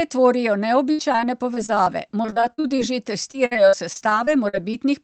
tvorijo neobičajne povezave, morda tudi že testirajo sestave morebitnih